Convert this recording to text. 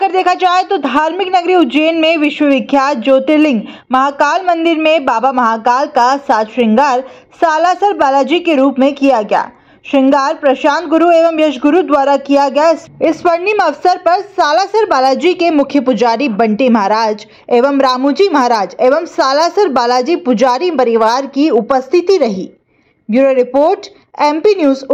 देखा जाए तो धार्मिक नगरी उज्जैन में विश्वविख्यात ज्योतिर्लिंग महाकाल मंदिर में बाबा महाकाल का सात श्रृंगार सालासर बालाजी के रूप में किया गया श्रृंगार प्रशांत गुरु एवं यश गुरु द्वारा किया गया इस स्वर्णिम अवसर पर सालासर बालाजी के मुख्य पुजारी बंटी महाराज एवं रामूजी महाराज एवं सालासर बालाजी पुजारी परिवार की उपस्थिति रही ब्यूरो रिपोर्ट एमपी न्यूज